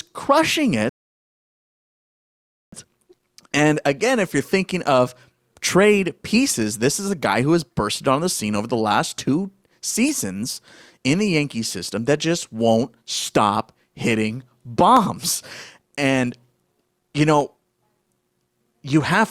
crushing it and again, if you're thinking of trade pieces, this is a guy who has bursted on the scene over the last two seasons in the Yankee system that just won't stop hitting bombs. And, you know, you have